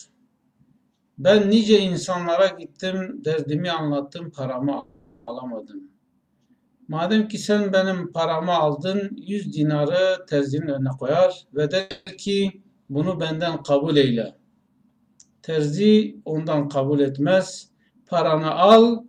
Ben nice insanlara gittim, derdimi anlattım, paramı alamadım. Madem ki sen benim paramı aldın, yüz dinarı terzinin önüne koyar ve der ki bunu benden kabul eyle. Terzi ondan kabul etmez. Paranı al,